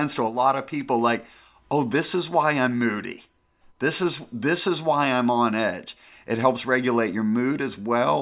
to a lot of people. Like, oh, this is why I'm moody. This is, this is why I'm on edge. It helps regulate your mood as well